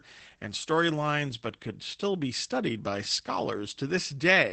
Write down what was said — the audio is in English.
and storylines, but could still be studied by scholars to this day